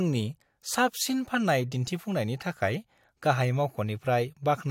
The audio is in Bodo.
जोंनि साबसिन फाननाय दिन्थिफुंनायनि थाखाय गाहाय मावख'निफ्राय